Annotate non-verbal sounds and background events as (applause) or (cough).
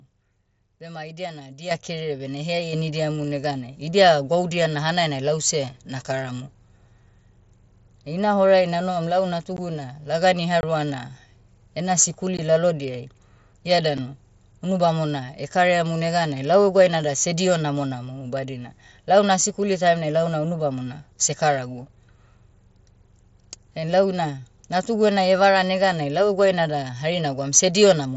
Bema idia na dia kerere evene eheai henidiamu neganai idia gwaudia na hanainai lause nakaramu. Heina horai nanohom lau natugu na lagan iha ruana, ena sikuli lalodiai, ia danu, unu bamona (hesitation) karaiamu neganai lau eguai nada seh diho namonamomu badina, lau nasikuli taiminai launa unu bamona, sekaragu. Dain lau ina, natugu enai evara neganai lau eguai nada hari nagwaum sediho